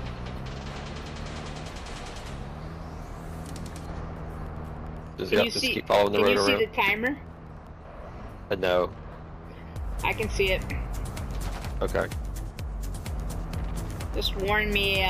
can just see, keep following the Can you see the timer? Uh, no. I can see it. Okay. Just warn me,